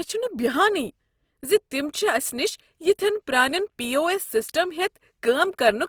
چھنہٕ بیہانٕے ز تم چھ اسہ نش یتھین پرٛانین پی او ایس سسٹم ہیتھ کٲم کرنک